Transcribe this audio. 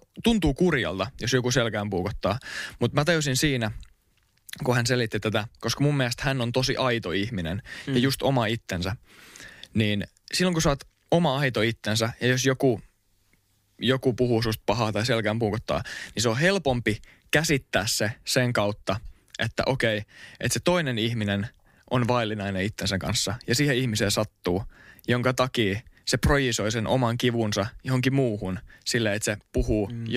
tuntuu kurjalta, jos joku selkään puukottaa. Mutta mä tajusin siinä, kun hän selitti tätä, koska mun mielestä hän on tosi aito ihminen mm. ja just oma itsensä. Niin silloin kun sä oot oma aito itsensä ja jos joku, joku puhuu susta pahaa tai selkään puukottaa, niin se on helpompi käsittää se sen kautta, että okei, että se toinen ihminen on vaillinainen itsensä kanssa ja siihen ihmiseen sattuu, jonka takia se projisoi sen oman kivunsa johonkin muuhun sille, että se puhuu mm.